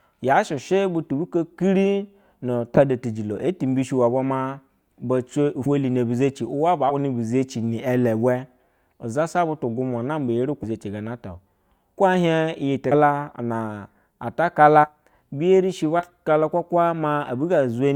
yashɛ bu ko here me takada tisilo yashe bu ko keri nu takada tisilo etembishi wa bwa ma, bucewa ifelu be bi zeci uwa bakuna bizeci niye bwa uzasa butu gumua namba eri kuna bezeci ganatao, ico ehie iyi tukula ata kala bi eri shiba kala hwahwa mabi ge zuleni